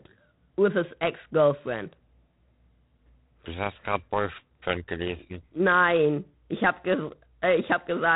With his ex-Girlfriend. Du hast gerade Boyfriend gelesen. Nein, ich habe ges äh, ich hab gesagt,